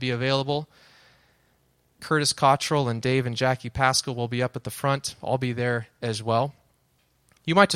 be available. Curtis Cottrell and Dave and Jackie Pascal will be up at the front. I'll be there as well. You might